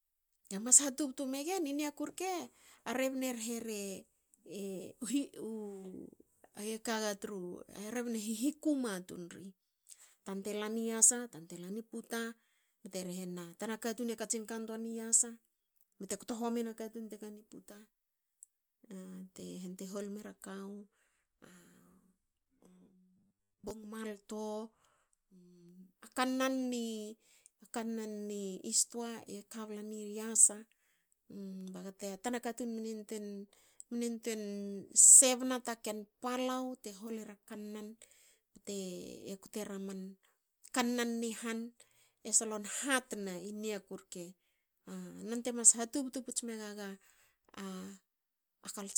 gemas ha tubtu megen i niaku rke a rebna e rhena e hihi kuma tun ri. Tante lani yasa tante lani puta bte rhena tana katun e katsin kani yasa bte kto homiena katun te kani puta. Hen te hol mera kawu. bong malto. a kannan ni- kannan ni stoa e kabla ni yasa ba gate tana katun mne yantuen sebna palau te hol era kannan. e kotera kannan ni han. E solon hat ne i niaku rke nonte mas ha tubtu puts megaga a kalts